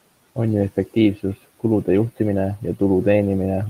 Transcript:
On ju efektiivsus, kulude juhtimine ja tulu teenimine